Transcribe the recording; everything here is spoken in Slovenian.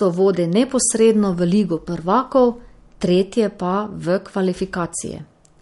vodi neposredno v Ligo prvakov, tretje pa v kvalifikacije.